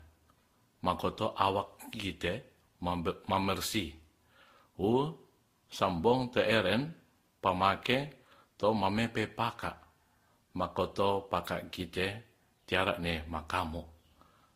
makoto awak kite mamersih wu sambong te eren pamake to mamepe paka makoto paka kite tiara ne makamu